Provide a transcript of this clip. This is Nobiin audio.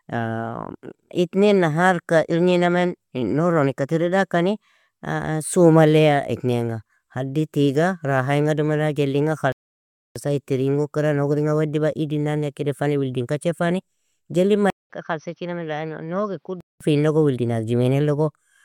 itnein nahar ka irgniname, nouron ika tiradakani sumaleya etninga. Haddi tiga, raha inga dumeda, jelinga khalsa, ittiri inga okira, nougr inga weddiba, idinnane kirefani, wildin kachefani, Jelni malleka khalsechiname, lano nougi kudafinogo, wildin agjimianay logo,